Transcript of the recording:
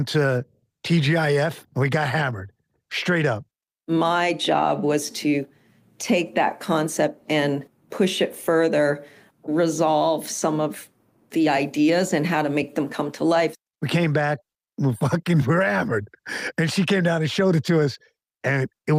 to TGIF, and we got hammered straight up. My job was to take that concept and push it further, resolve some of the ideas and how to make them come to life. We came back, we fucking were hammered. And she came down and showed it to us. And it